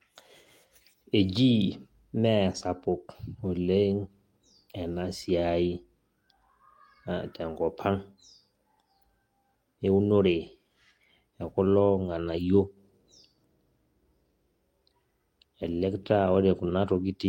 Ejii meesapuk oleng enasiai tenkop ang eunore ekulo ng'anayio. Elelek taa ore kuna tokiting